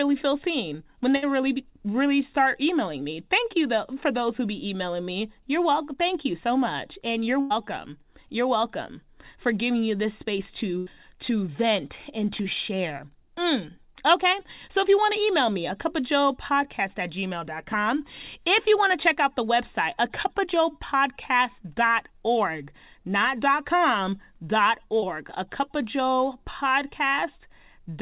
really feel seen when they really really start emailing me. Thank you though for those who be emailing me. You're welcome. Thank you so much, and you're welcome. You're welcome for giving you this space to to vent and to share. Mm. Okay, so if you want to email me, a cup of joe podcast at gmail.com. If you want to check out the website, a cup of joe podcast.org, not dot com, dot org, a cup of joe podcast.org